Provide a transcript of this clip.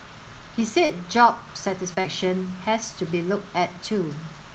he said job satisfaction has to be looked at too